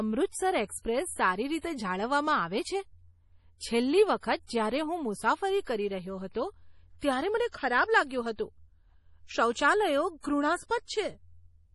Amritsar express સારી રીતે જાળવવામાં આવે છે? છેલ્લી વખત જ્યારે હું મુસાફરી કરી રહ્યો હતો ત્યારે મને ખરાબ લાગ્યું હતું. શૌચાલયો ઘૃણાસ્પદ છે.